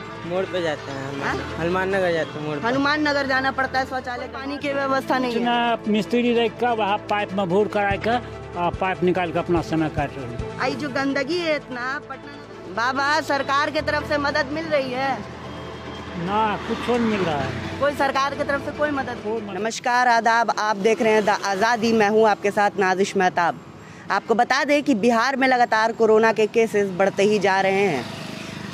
मोड़ पे जाते हैं हाँ? हनुमान नगर जाते हैं हनुमान नगर जाना पड़ता है शौचालय पानी की व्यवस्था नहीं है मिस्त्री रख कर वहाँ पाइप में भूर करा कर पाइप निकाल कर अपना समय काट रहे आई जो गंदगी है इतना पटना बाबा सरकार के तरफ से मदद मिल रही है ना कुछ और मिल रहा है कोई सरकार की तरफ से कोई मदद हो नमस्कार आदाब आप देख रहे हैं द आज़ादी मैं हूँ आपके साथ नाजिश मेहताब आपको बता दें कि बिहार में लगातार कोरोना के केसेस बढ़ते ही जा रहे हैं